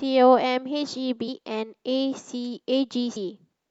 C O M H E B and A C A G C